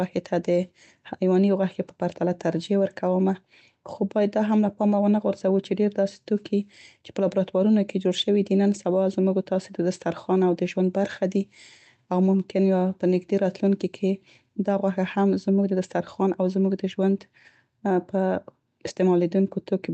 غوښې ته د حیواني غوښه په پرتله ترجیح ورکومه، خو باید دا هم له پامه ونه غورځو چې ډیر داسې توکي چې په لابراتوارونو کې جوړ شوي دي نن سبا زموږ او تاسې د دسترخوان او د ژوند برخه دي. او ممکن یا په نیږدې راتلونکي کې دا غوښه هم زموږ د دسترخوان او زموږ د ژوند په استعمالیدونکو توکو